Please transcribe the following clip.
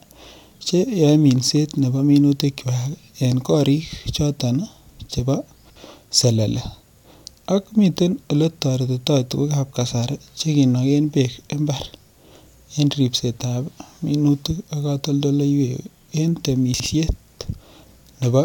cheyoei minsetab minutikwach en korik choton chebo selele ak miten ole toretitoi tukukab kasari chekinoken beek imbar en ripsetab minutik ak katoldoleiwek en temishet nebo